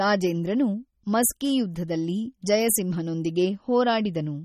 ರಾಜೇಂದ್ರನು ಮಸ್ಕಿ ಯುದ್ಧದಲ್ಲಿ ಜಯಸಿಂಹನೊಂದಿಗೆ ಹೋರಾಡಿದನು.